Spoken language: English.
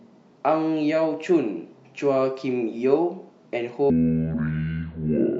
Ang Yau Choon Chua Kim Yeow and Ho Rih Hwa